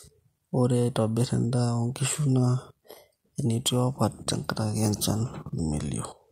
ore aitobir endaa oo nkishu naa enetiopat tenkaraki enchan nemelioo